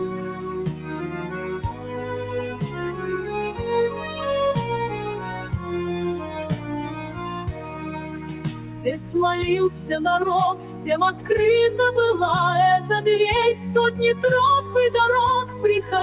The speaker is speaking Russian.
Здесь молился народ, всем открыта была эта дверь Сотни троп и дорог